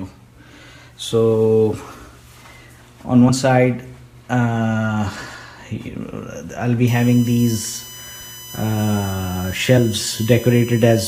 so on one side uh, I'll be having these uh, shelves decorated as